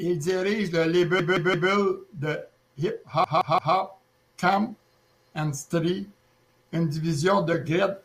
Il dirige le label de hip-hop Camp and Street, une division de